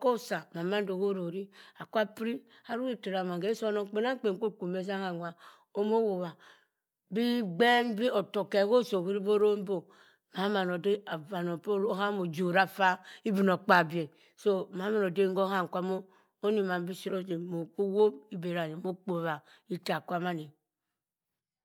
ako asaa beh mando arosii. Akwa piri, aruhi tara mann. hewosi onong kpenamk. pen kwa okwo piri mesangha nwah omo wobha bii gbeng bii otok khe hosii ohuri bii orong bii otok khe hosii ohuei bii mamann ode vaa, anong pa'aham ojora ffo ibinokpabi e. so mamann odem kho ham kwa moh oni mam oni mam bishii ode mokwo wop ibi-rani mokpobha itta kwaman eh.